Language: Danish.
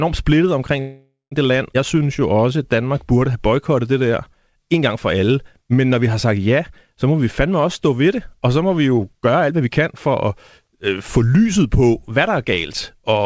enormt splittet omkring det land, jeg synes jo også, at Danmark burde have boykottet det der en gang for alle. Men når vi har sagt ja, så må vi fandme også stå ved det, og så må vi jo gøre alt, hvad vi kan for at øh, få lyset på, hvad der er galt,